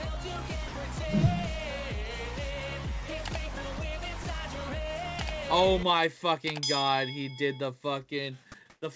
Oh my fucking god, he did the fucking the